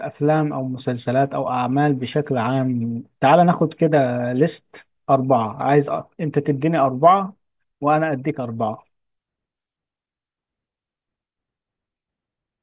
افلام او مسلسلات او اعمال بشكل عام تعال ناخد كده ليست اربعة عايز أ... انت تديني اربعة وانا اديك اربعة